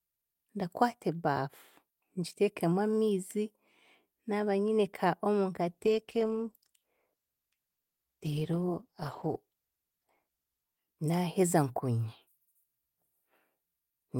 ndakwata ebaafu, ngiteekemu amiizi, naaba nyine ka omo nkateekemu, reero aho, naaheza nkunye.